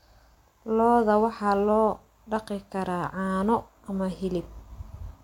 Lo'da waxaa loo dhaqi karaa caano ama hilib.